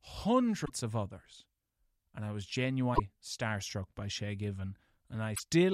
hundreds of others and I was genuinely starstruck by Shay Given. And I still